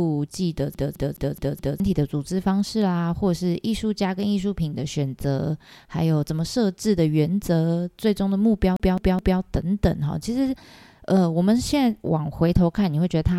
术季的这体的组织方式啊，或是艺术家跟艺术品的选择，还有怎么设置的原则、最终的目标等等哈，其实。呃，我们现在往回头看，你会觉得它